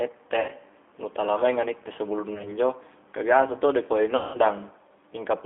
na itte nu tala mainga na itte sebelumna injo ka biasa todo i pole na ondang, mingka